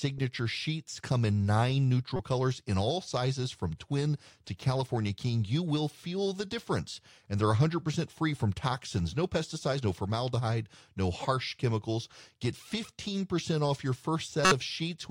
signature sheets come in nine neutral colors in all sizes from twin to California King. You will feel the difference. And they're 100% free from toxins, no pesticides, no formaldehyde, no harsh chemicals. Get 15% off your first set of sheets